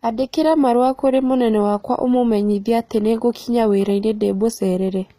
Andĩka marũa kũrĩ mũnene wakwa ũmũmenyithie atĩ nĩ ngũkinyia wĩraĩnĩ ndĩ mũceree.